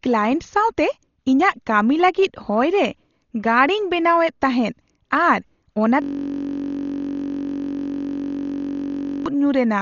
client ᱥᱟᱶᱛᱮ ᱤᱧᱟᱹᱜ ᱠᱟᱹᱢᱤ ᱞᱟᱹᱜᱤᱫ ᱦᱚᱭ ᱨᱮ ᱜᱟᱲ ᱤᱧ ᱵᱮᱱᱟᱣ ᱮᱫ ᱛᱟᱦᱮᱱ ᱟᱨ ᱚᱱᱟ ᱧᱩᱨ ᱮᱱᱟ